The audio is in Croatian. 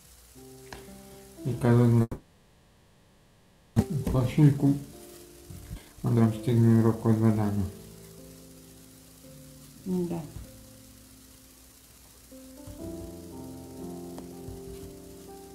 I kad uzmete pošiljku, onda vam stigne u roku od dva dana. Da.